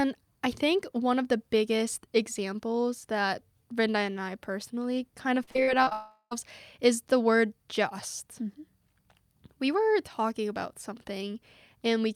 I think one of the biggest examples that Brenda and I personally kind of figured out ourselves is the word just. Mm-hmm. We were talking about something and we